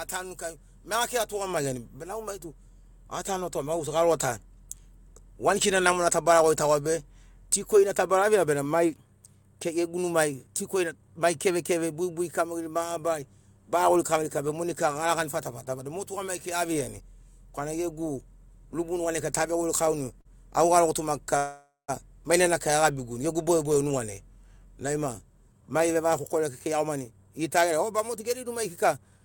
atanu kavani maiga kekei atugamagini be na au mai tu atauto au tu garo ta wan kina namona ta bara goitagoa be tea korina ta bara veia bena mai gegu numai bena mai gegu numai tea korina mai kevekeve buibui kika mogeri mabarari bara gori kaviri be monai kika gara gani fatafata vada mo tugamagi kekei aveiani korana gegu rubu nuganai tave gorikauni au garo gutuma kika mainana kekei egabiguni gegu bogeboge nuganai nai ma mai vevaga kokore kekei e iagomani gita gerai o ba mutu geri numai kika